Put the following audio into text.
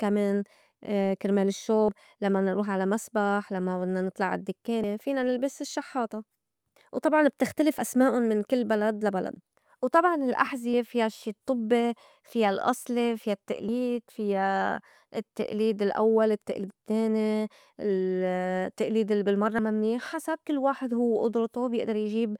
كمان كرمال الشّوب لّما نروح على مسبح، لمّا بدنا نطلع عالدكّانة فينا نلبس الشحّاطة وطبعاً بتختلف أسمائُن من كل بلد لا بلد. وطبعاً الأحزية فيا الشّي الطبّي، فيا الأصلي، فيا التئليد، فيا التئليد الأوّل، التئليد التّاني، التئليد الّي بالمرّة ما منيح حسب كل واحد هوّ وئدرتو بيئدر يجيب